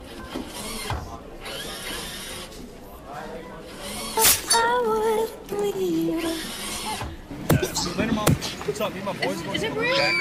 Later, Mom. What's up? Me and my boys is, is it real?